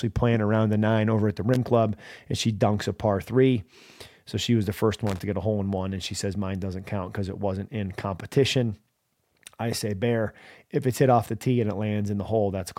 playing around the nine over at the Rim Club and she dunks a par three. So she was the first one to get a hole in one. And she says mine doesn't count because it wasn't in competition. I say bear. If it's hit off the tee and it lands in the hole, that's